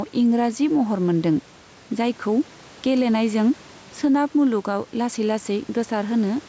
इंराजि महर मोनदों, जायखौ गेलेनायजों सोनाब मुलुगआव लासै लासै गोसारहोनो